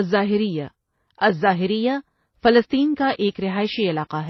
الظاہریہ الظاهریة فلسطین کا ایک رہائشی علاقہ ہے۔